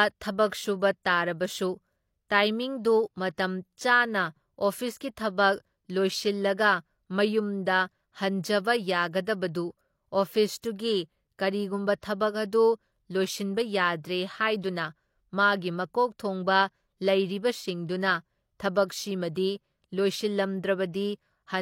ꯊꯕꯛ ꯁꯨꯕ ꯇꯥꯔꯕꯁꯨ ꯇꯥꯏꯃꯤꯡꯗꯨ ꯃꯇꯝ ꯆꯥꯅ ꯑꯣꯐꯤꯁꯀꯤ ꯊꯕꯛ ꯂꯣꯏꯁꯤꯜꯂꯒ ꯃꯌꯨꯝꯗ ꯍꯟꯖꯕ ꯌꯥꯒꯗꯕꯗꯨ ꯑꯣꯐꯤꯁꯇꯨꯒꯤ ꯀꯔꯤꯒꯨꯝꯕ ꯊꯕꯛ ꯑꯗꯨ ꯂꯣꯏꯁꯤꯟꯕ ꯌꯥꯗ꯭ꯔꯦ ꯍꯥꯏꯗꯨꯅ ꯃꯥꯒꯤ ꯃꯀꯣꯛ ꯊꯣꯡꯕ ꯂꯩꯔꯤꯕꯁꯤꯡꯗꯨꯅ ꯊꯕꯛꯁꯤꯃꯗꯤ ꯂꯣꯏꯁꯤꯜꯂꯝꯗ꯭ꯔꯕꯗꯤ